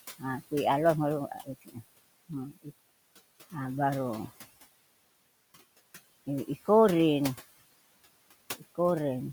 kuialu auharumautiipu baru ikorin ikorin